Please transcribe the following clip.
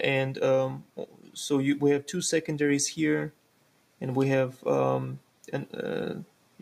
and um, so you, we have two secondaries here and we have um, an,